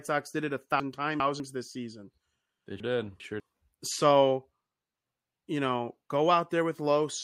Sox did it a thousand times this season. They sure did. So, you know, go out there with Los.